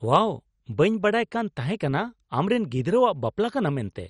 ᱳᱣᱟᱣ ! ᱵᱟᱹᱧ ᱵᱟᱰᱟᱭ ᱠᱟᱱ ᱛᱟᱦᱮᱸ ᱠᱟᱱᱟ ᱟᱢᱨᱮᱱ ᱜᱤᱫᱽᱨᱟᱹᱣᱟᱜ ᱵᱟᱯᱞᱟ ᱠᱟᱱᱟ ᱢᱮᱱᱛᱮ